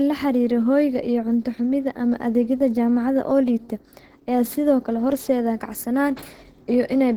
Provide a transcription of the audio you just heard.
la xariro hoyga iyo cunta xumidha adegyaada jamacaada oo lita ee sithokale horsedhan ganacsanan iyo in ee